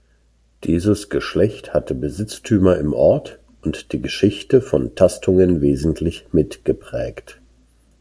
Dieses Geschlecht hatte Besitztümer im Ort und die Geschichte von Tastungen wesentlich mitgeprägt.